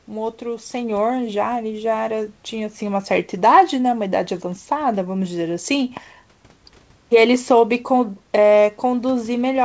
Um outro senhor já, ele já era, tinha assim uma certa idade, né? Uma idade avançada, vamos dizer assim. E ele soube con- é, conduzir melhor